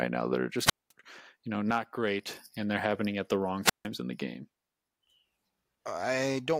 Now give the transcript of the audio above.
right now that are just you know, not great, and they're happening at the wrong times in the game. I don't